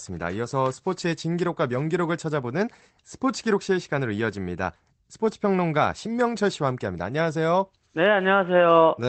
이어서 스포츠의 진기록과 명기록을 찾아보는 스포츠 기록실 시간으로 이어집니다. 스포츠 평론가 신명철 씨와 함께합니다. 안녕하세요. 네, 안녕하세요. 네,